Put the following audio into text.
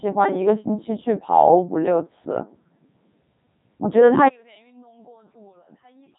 喜欢一个星期去跑五六次，我觉得他有点运动过度了。他一